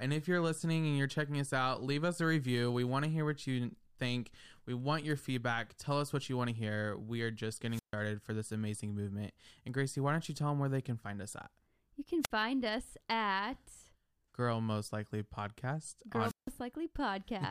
And if you're listening and you're checking us out, leave us a review. We want to hear what you think. We want your feedback. Tell us what you want to hear. We are just getting started for this amazing movement. And Gracie, why don't you tell them where they can find us at? You can find us at Girl Most Likely Podcast. Girl Likely Podcast